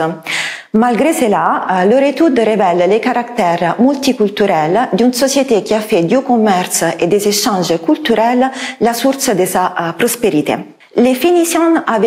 Malgré cela, eh, leur étude révèle les caractères multiculturels d'une société qui a fait du commerce et des échanges culturels la source de sa eh, prospérité. Les Phéniciens avaient